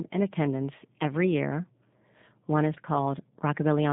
and attendance every year. One is called Rockabilly on